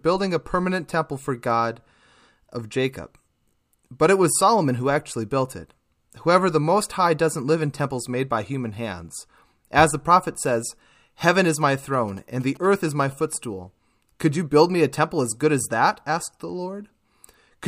building a permanent temple for God of Jacob. But it was Solomon who actually built it. Whoever the Most High doesn't live in temples made by human hands. As the prophet says, Heaven is my throne, and the earth is my footstool. Could you build me a temple as good as that? asked the Lord. Could